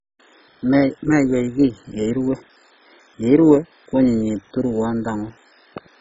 Meiywei kiy ye irue; ye iru, koanyinyitu rwondang'ung'.